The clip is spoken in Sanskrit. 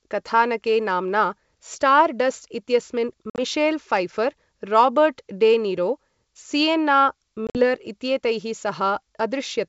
कथानके नाम्ना स्टार् डस्ट् इत्यस्मिन् Michelle Pfeiffer, Robert De Niro, Sienna Miller इत्येतैः सह अदृश्यत।